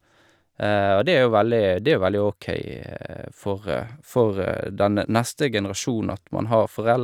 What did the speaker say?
Og det er jo veldig det er jo veldig OK for for den neste generasjonen at man har foreldre